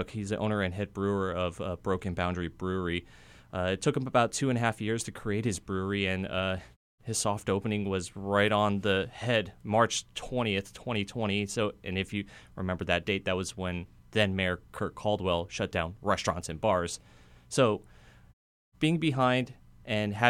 he's the owner and head brewer of uh, Broken Boundary Brewery. Uh, it took him about two and a half years to create his brewery, and his soft opening was right on the head, March 20th, 2020. So, and if you remember that date, that was when then Mayor Kirk Caldwell shut down restaurants and bars. So being behind and